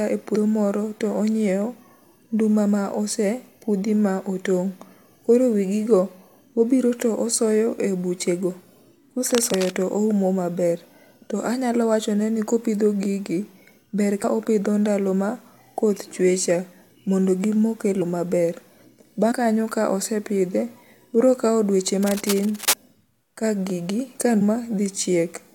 e puodho moro to onyiewo nduma ma ose pudhi ma otong'. Koro wigi go, obiro to osoyo e buche go, kose soyo to oumo maber. To anyalo wachone ni kopidho gigi, ber opidho ndalo ma koth chwe cha, mondo gimoke maber. Bang' kanyo ka osepidhe, bro kawo dweche matin ka gigi ka nduma dhi chiek.